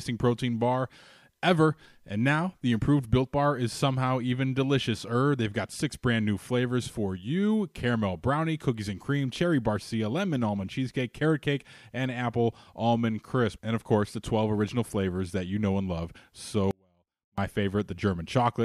tasting protein bar ever. And now the improved Built Bar is somehow even delicious-er. They've got six brand new flavors for you: caramel brownie, cookies and cream, cherry barcia, lemon almond cheesecake, carrot cake, and apple almond crisp. And of course, the 12 original flavors that you know and love so My favorite, the German chocolate.